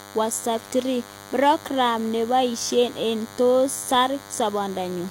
What3words: program ne kiboishe ne tos sar sabeetngung